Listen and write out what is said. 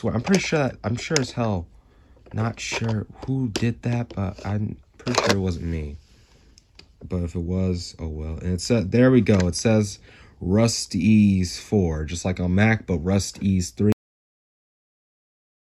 I'm pretty sure that, I'm sure as hell, not sure who did that, but I'm pretty sure it wasn't me but if it was, oh well. And it says, there we go. It says Rust-eze 4, just like on Mack, but Rust-eze 3.